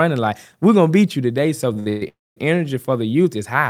running like, we're going to beat you today. So the energy for the youth is high.